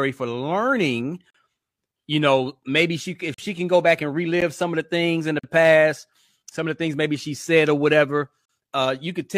for learning. You know, maybe she if she can go back and relive some of the things in the past, some of the things maybe she said or whatever. Uh, you could